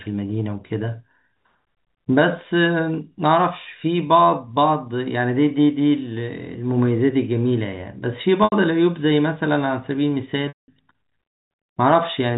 في المدينة وكده بس نعرفش في بعض بعض يعني دي دي دي المميزات الجميلة يعني بس في بعض العيوب زي مثلا على سبيل المثال معرفش يعني